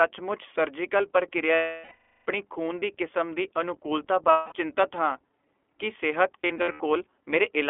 ਸੱਚਮੁੱਚ ਸਰਜੀਕਲ ਪ੍ਰਕਿਰਿਆ ਆਪਣੀ ਖ਼ੂਨ ਦੀ ਕਿਸਮ ਦੀ ਅਨੁਕੂਲਤਾ ਚਿੰਤਤ ਹਾਂ। ਕੀ ਸਿਹਤ ਕੇਂਦਰ ਕੋਲ ਮੇਰੇ